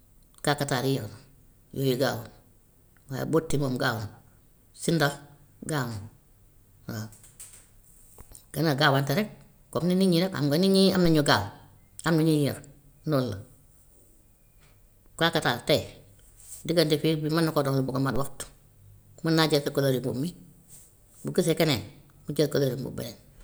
kakataar yéex na, yooyu gaawuñ. Waaye bëtt moom gaaw na, sindax gaaw na waa. Gën a gaawante rek, comme ni nit ñi rek, xam nga nit ñi am na ñu gaaw, am na ñu yéex loolu la. Kakataar tey diggante fii ak fii mën na koo dox lu ko mat waxtu, mën naa jël sa couleur(i) mbub mi, bu gisee keneen mu jël couleur(i) mbub beneen